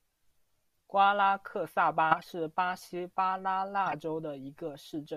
瓜拉克萨巴是巴西巴拉那州的一个市镇